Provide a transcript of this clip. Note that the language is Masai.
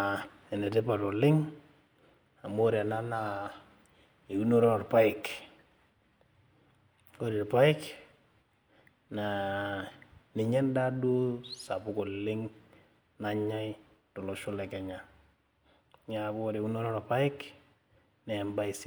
enetipat oleng amu ore ena naa eunoto orpayek ore irpayek naa ninye endaa duo sapuk oleng nanyae tolosho le kenya niaku ore eunoto orpayek naa embaye